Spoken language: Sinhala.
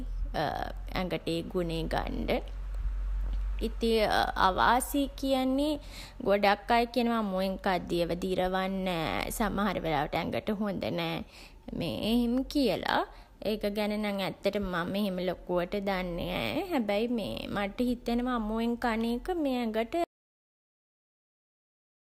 ඇඟට ඒ ගුණේ ගන්ඩ. ඉතින් අවාසි කියන්නේ ගොඩක් අය කියනවා අමුවෙන් කද්දී ඒවා දිරවන් නෑ. සමහර වෙලාවට ඇඟට හොඳ නෑ මේ එහෙම කියලා. ඒක ගැන නම් ඇත්තටම මම එහෙම ලොකුවට දන්නේ නෑ. හැබැයි මට හිතෙනවා අමුවෙන් කන එක මේ ඇඟට